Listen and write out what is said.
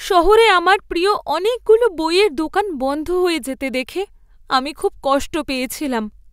শহরে আমার প্রিয় অনেকগুলো বইয়ের দোকান বন্ধ হয়ে যেতে দেখে আমি খুব কষ্ট পেয়েছিলাম।